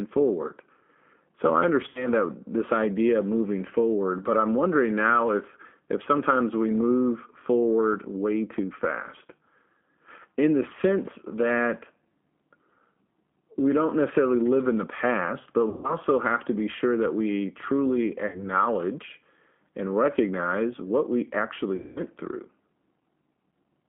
forward. So I understand that this idea of moving forward, but I'm wondering now if if sometimes we move forward way too fast. In the sense that we don't necessarily live in the past, but also have to be sure that we truly acknowledge and recognize what we actually went through.